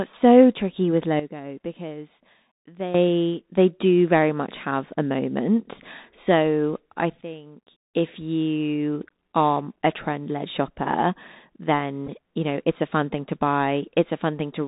it's so tricky with logo because they they do very much have a moment. So I think if you are a trend led shopper, then you know it's a fun thing to buy it's a fun thing to